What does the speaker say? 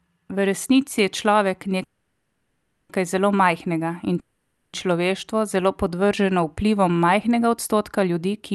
V resnici je človek nekaj zelo majhnega in človeštvo zelo podvrženo vplivom majhnega odstotka ljudi, ki